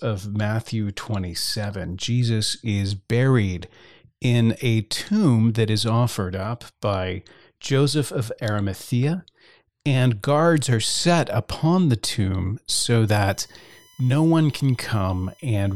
of Matthew 27. Jesus is buried in a tomb that is offered up by Joseph of Arimathea, and guards are set upon the tomb so that no one can come and